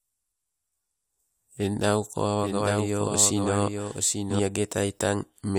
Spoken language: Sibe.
Eng nauko awagawalio osino, nii agetai tang